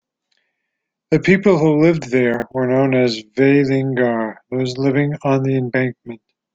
The people who lived there were known as "vaellingar", "those living on the embankment".